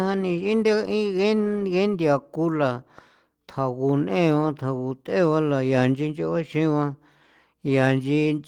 inthe ngee ngee nthia kula tjagu n'en ba tjagu th'e ba la yaa nchin nch'e juexin guan ya inchin